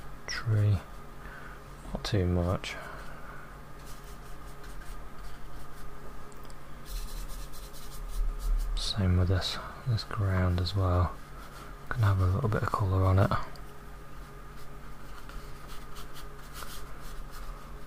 tree. Not too much. Same with this, this ground as well. Can have a little bit of colour on it.